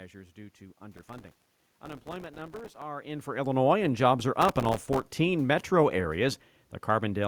measures due to underfunding. Unemployment numbers are in for Illinois, and jobs are up in all 14 metro areas. The Carbondale